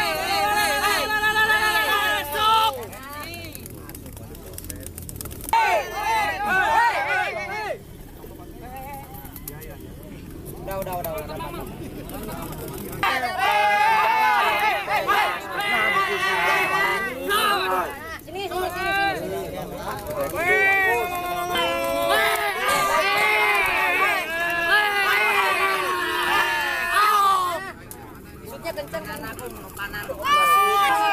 kenceng kanan aku kanan